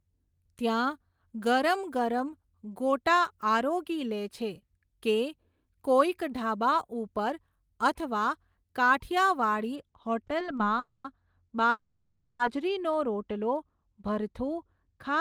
ત્યાં, ગરમ ગરમ, ગોટા આરોગી લેછે, કે, કોઈક ઢાબા ઉપર, અથવા, કાઠિયાવાડી હૉટેલમાં, બાજરીનો રોટલો, ભરથું, ખાઈ લેછે.